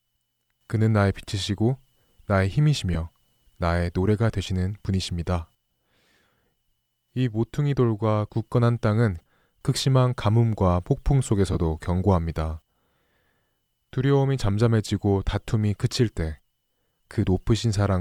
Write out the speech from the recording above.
그는 나의 빛이시고 나의 힘이시며 나의 노래가 되시는 분이십니다. 이 모퉁이 돌과 굳건한 땅은 극심한 가뭄과 폭풍 속에서도 견고합니다. 두려움이 잠잠해지고 다툼이 그칠 때 그 높으신